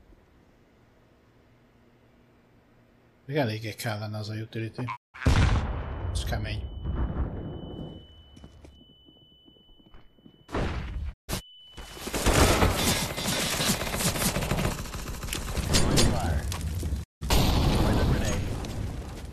Még eléggé kellene az a utility. Ez kemény.